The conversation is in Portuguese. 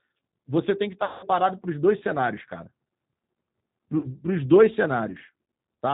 você tem que estar preparado para os dois cenários, cara. Para os dois cenários, tá?